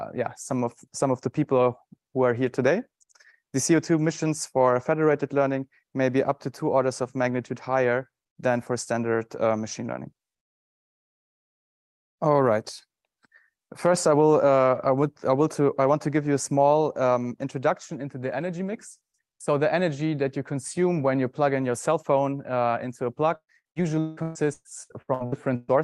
yeah some of some of the people who are here today. The CO2 emissions for federated learning may be up to two orders of magnitude higher than for standard uh, machine learning. All right. First, I will uh, I would I will to I want to give you a small um, introduction into the energy mix so the energy that you consume when you plug in your cell phone uh, into a plug usually consists from different sources